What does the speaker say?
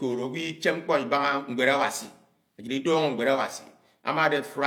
èkóód agwo íché mkpọ ibánga ñwéd Awási. Ajid idúñgo ñwed Awasi, àmàdẽ